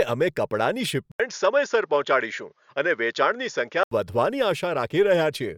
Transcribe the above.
અમે કપડાંની શિપમેન્ટ સમયસર પહોંચાડીશું અને વેચાણની સંખ્યા વધવાની આશા રાખી રહ્યા છીએ.